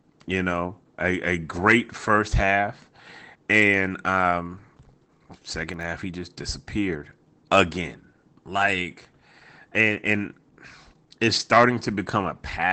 you know, a, a great first half. And um, second half, he just disappeared again. Like, and, and is starting to become a pattern.